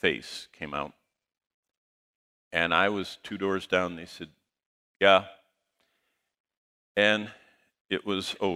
face came out and I was two doors down. They said, Yeah. And it was, oh,